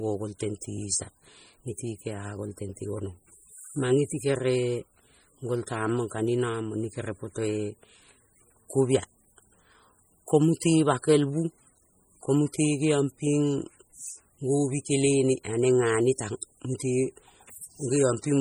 po gol tente esia. nete kena gol tente gonong. mange ti kere-e gol tang mong ka ne nong mo. ne kere poto e kobia. ko mute bakel bu ko mute geiong ping gobikele ne ea neng nga ne tang. ko mute